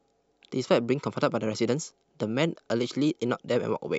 despite being confronted by the residents the man allegedly ignored them and walked away